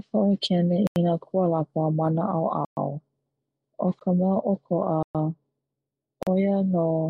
ka ʻōkeni ina kualapa ma na ʻaoʻao o ka mea ʻokoʻa ʻo ia no